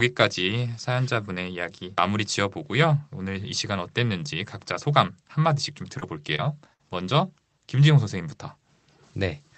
여기까지 사연자분의 이야기 마무리 지어보고요. 오늘 이 시간 어땠는지 각자 소감 한마디씩 좀 들어볼게요. 먼저 김지용 선생님부터. 네,